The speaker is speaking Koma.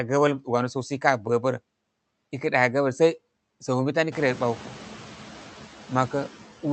gəbəl wanu səw sə i bə bə rə. i dakəgə gəbəlsai səw ə bi tan i kə re ɓawkə' mə 'wakə